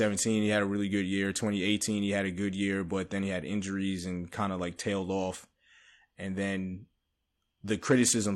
2017 he had a really good year, 2018 he had a good year, but then he had injuries and kind of like tailed off and then the criticism